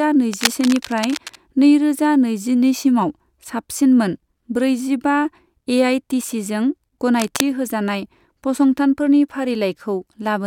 नैजिसेनिफ्राय नैरोजा नैजिनैसिमाव साबसिन मोन ब्रैजिबा एआइसिटिइजों गनायथि होजानाय फसंथानफोरनि फारिलाइखौ लाबोनो